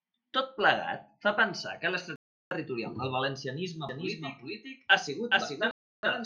Tot plegat fa pensar que l'estratègia territorial del valencianisme polític ha sigut bastant encertada.